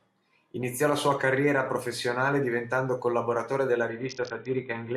Iniziò la sua carriera professionale diventando collaboratore della rivista satirica